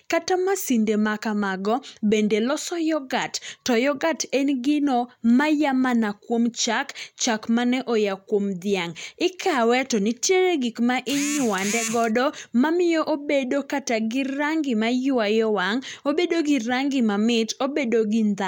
Kata masinde makamago bende loso yoghurt[cs. To yoghurt en gino maya mana kuom chak, chak mane oya kuom dhiang'. Ikawe to nitiere gikma inywande godo mamiyo obedo kata gi rangi mayuayo wang'. Obedogi rangi mamit, obedogi